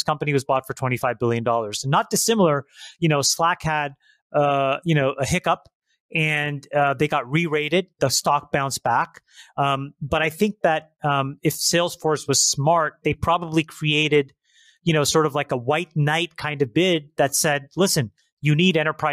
company was bought for $25 billion. Not dissimilar, you know, Slack had, uh, you know, a hiccup and uh, they got re-rated. The stock bounced back. Um, but I think that um, if Salesforce was smart, they probably created, you know, sort of like a white knight kind of bid that said, listen, you need enterprise